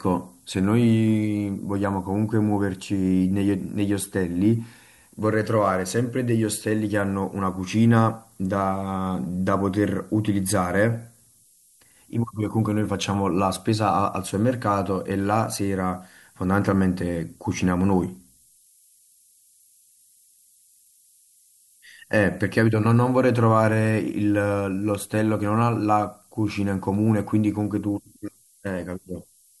Ecco, se noi vogliamo comunque muoverci negli, negli ostelli, vorrei trovare sempre degli ostelli che hanno una cucina da, da poter utilizzare, in modo che comunque noi facciamo la spesa a- al supermercato e la sera fondamentalmente cuciniamo noi. Eh, perché capito, non, non vorrei trovare il- l'ostello che non ha la cucina in comune, quindi comunque tu... Eh, capito?